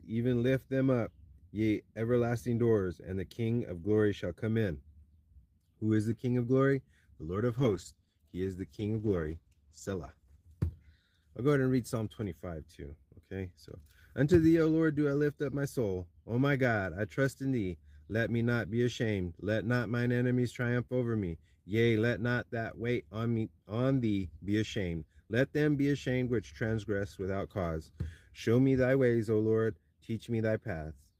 even lift them up, ye everlasting doors, and the king of glory shall come in. Who is the King of glory? The Lord of hosts. He is the King of glory. Selah. I'll go ahead and read Psalm 25 too. Okay, so unto thee, O Lord, do I lift up my soul. O my God, I trust in thee. Let me not be ashamed. Let not mine enemies triumph over me. Yea, let not that wait on me on thee be ashamed. Let them be ashamed which transgress without cause. Show me thy ways, O Lord, teach me thy paths.